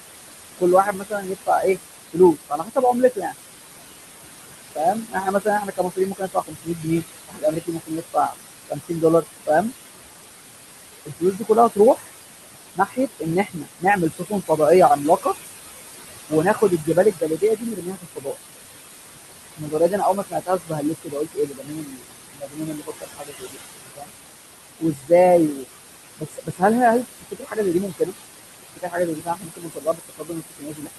كل واحد مثلا يدفع ايه فلوس على حسب عملته يعني فاهم احنا مثلا احنا كمصريين ممكن ندفع 500 جنيه واحد امريكي ممكن يدفع 50 دولار فاهم الفلوس دي كلها تروح ناحيه ان احنا نعمل سفن فضائيه عملاقه وناخد الجبال الجليديه دي نرميها في الفضاء النظريه دي انا اول ما سمعتهاش بهلت كده قلت ايه ده ده مين المجنون اللي فكر في حاجه زي دي اصلا فاهم وازاي و... بس بس هل هل تفتكر حاجه زي دي ممكنه تفتكر حاجه زي دي فعلا احنا ممكن نوصل لها بالتقدم التكنولوجي اللي احنا فيه ده